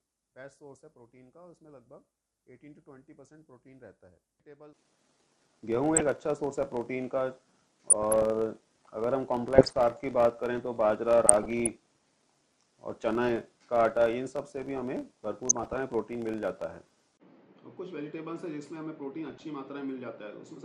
best source है protein का और इसमें लगभग eighteen to twenty percent protein रहता है टेबल गेहूँ एक अच्छा सोर्स है प्रोटीन का और अगर हम कॉम्प्लेक्स कार्ब की बात करें तो बाजरा रागी और चना का आटा इन सब से भी हमें भरपूर मात्रा में प्रोटीन मिल जाता है और कुछ वेजिटेबल्स है जिसमें हमें प्रोटीन अच्छी मात्रा में मिल जाता है उसमें